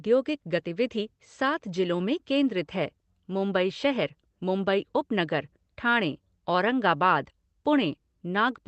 औद्योगिक गतिविधि सात जिलों में केंद्रित हैः मुंबई शहर, मुंबई उपनगर, ठाणे, औरंगाबाद, पुणे, नागपुर